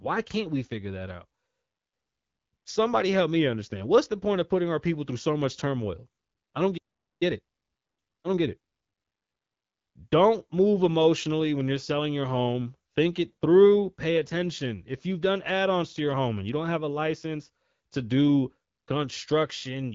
Why can't we figure that out? Somebody help me understand. What's the point of putting our people through so much turmoil? I don't get it. I don't get it. Don't move emotionally when you're selling your home. Think it through, pay attention. If you've done add ons to your home and you don't have a license to do construction,